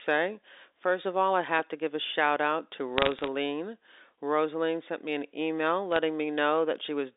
say. First of all, I have to give a shout out to Rosaline. Rosaline sent me an email letting me know that she was